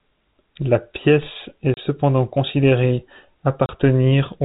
La pièce est cependant considérée appartenir